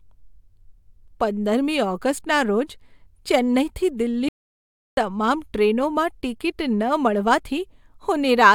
પંદરમી ઓગસ્ટના રોજ ચેન્નાઈથી દિલ્હી તમામ ટ્રેનોમાં ટિકિટ ન મળવાથી હું નિરાશ